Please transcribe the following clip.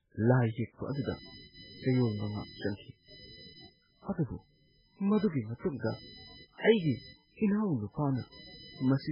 ꯂꯥꯏ ꯌꯦꯛꯄ ꯑꯗꯨꯗ ꯆꯌꯣꯜ ꯵ ꯆꯪꯈꯤ ꯑꯗꯨꯕꯨ ꯃꯗꯨꯒꯤ ꯃꯇꯨꯡꯗ ꯑꯩꯒꯤ ꯏꯅꯥꯎꯅꯨꯄꯥꯅ ꯃꯁꯤꯗ